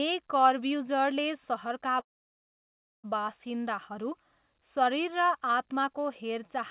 कर्ब्युजरले सहरका बासिन्दाहरू 'शरीर र आत्माको हेरचाहका